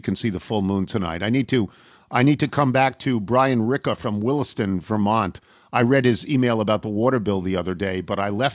can see the full moon tonight. I need to I need to come back to Brian Ricca from Williston, Vermont. I read his email about the water bill the other day, but I left